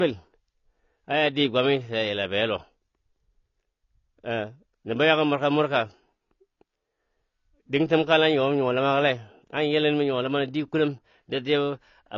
nəbəl a ja di gwami səja yila ja be lɔ nəbɔ yagə murka murka dəng təm kalɔ an you mə nyuwa ləmagə le a yilən mɔ nyuwa ləma dikulom dadiyabɔ a